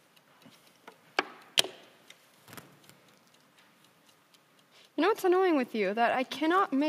that's annoying with you, that I cannot make